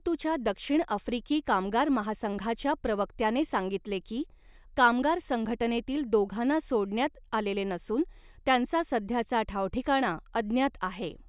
दक्षिण आफ्रिकी कामगार महासंघाच्या प्रवक्त्याने सांगितले की, कामगार संघटनेतील दोघांना सोडण्यात आलेले नसून त्यांचा सध्याचा ठावठिकाणा अज्ञात आहे.